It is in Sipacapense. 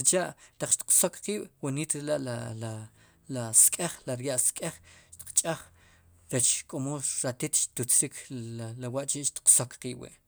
Sicha' taq tiq sook qiib' woniit re la la la sk'ej le rya'l sk'ej xtiq ch'aj rech k'omo ratit xtutzrik le wa'chi' xtiq sok qiib' wi'.